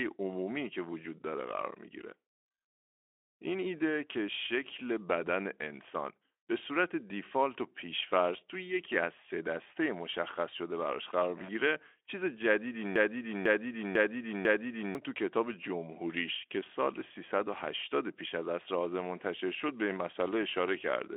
عمومی که وجود داره قرار میگیره. این ایده که شکل بدن انسان به صورت دیفالت و پیشفرز توی یکی از سه دسته مشخص شده براش قرار میگیره چیز جدیدی تو کتاب جمهوریش که سال 380 پیش از عصر حاضر منتشر شد به این مسئله اشاره کرده.